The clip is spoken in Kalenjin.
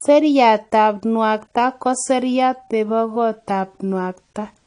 Seriatab nuakta ko seriat nebo kotab nuakta.